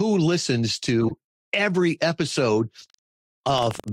Who listens to every episode of